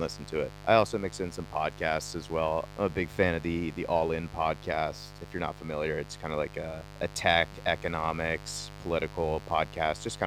listen to it. I also mix in some podcasts as well. I'm a big fan of the the All In podcast. If you're not familiar, it's kind of like a, a tech, economics, political podcast, just kind